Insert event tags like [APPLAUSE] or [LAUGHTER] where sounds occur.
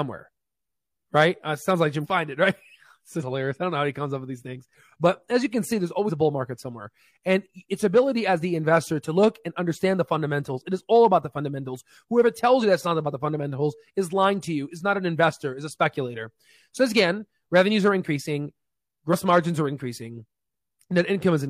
somewhere, right? Uh, sounds like Jim find it, right? [LAUGHS] [LAUGHS] So hilarious. I don't know how he comes up with these things. But as you can see, there's always a bull market somewhere. And its ability as the investor to look and understand the fundamentals, it is all about the fundamentals. Whoever tells that's not about the fundamentals is lying to you, is not an investor, is a speculator. So again, revenues are increasing, gross margins are increasing, net income is